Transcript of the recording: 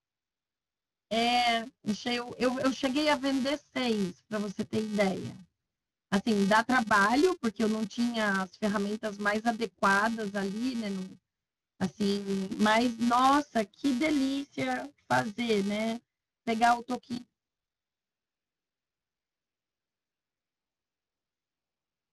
Enchei- Eu, eu, eu cheguei a vender seis, para você ter ideia. Assim, dá trabalho, porque eu não tinha as ferramentas mais adequadas ali, né? não- assim, mas nossa, que delícia fazer, né? Pegar o toquinho